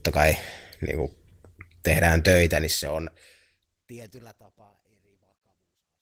kai, niin kuin tehdään töitä, niin se on tietyllä tapaa eri vakavuusasteen